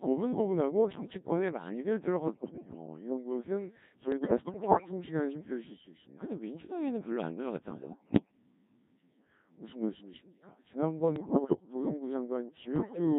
고분고분하고 정치권에 많이들 들어갔거든요. 이런 것은 저희들의 선거방송 시간에 좀 들으실 수 있습니다. 근데 민주당에는 별로 안 들어갔잖아요. 무슨 말씀이십니까? 지난번 노, 노동부 장관 김영주